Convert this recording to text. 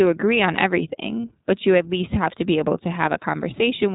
to agree on everything, but you at least have to be able to have a conversation when